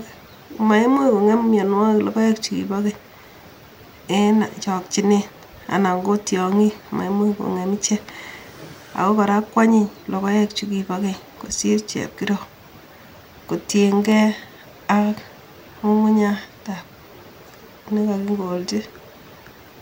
maimuch kong'em mianwokik logoek che kipo keny eng chokchinet anan ko tiongik maimuch kong'em ichek. Ako kora ko anyiny logoek chekipo keny kosir chepkirop, kotiengei ak ng'ung'unyatab nekakikolchin.